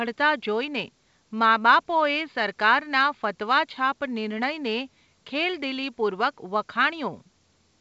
ઢળતાં જોઇને, માબાપોએ સરકારના ફતવાછાપ નિર્ણયને ખેલદિલીપૂર્વક વખાણ્યો.